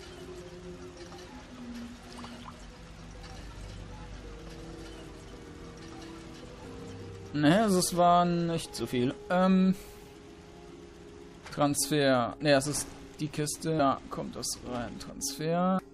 Ne, also es waren nicht so viele. Ähm, Transfer. Ne, es ist die Kiste. Da kommt das rein. Transfer.